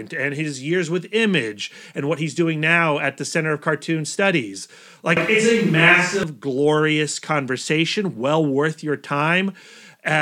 and his years with Image and what he's doing now at the Center of Cartoon Studies. Like, it's a massive, glorious conversation, well worth your time.